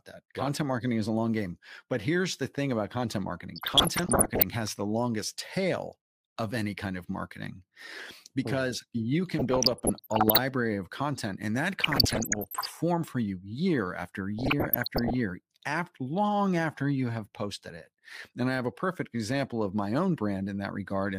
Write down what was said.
that content marketing is a long game but here's the thing about content marketing content marketing has the longest tail of any kind of marketing because you can build up an, a library of content and that content will perform for you year after year after year after long after you have posted it and i have a perfect example of my own brand in that regard